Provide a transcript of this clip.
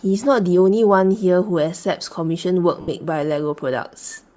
he is not the only one here who accepts commissioned work made by Lego products